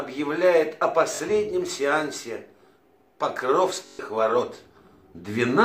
объявляет о последнем сеансе Покровских ворот 12